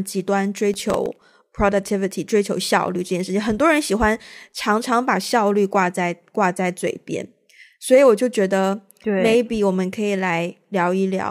极端追求。productivity 追求效率这件事情，很多人喜欢常常把效率挂在挂在嘴边，所以我就觉得，maybe 我们可以来聊一聊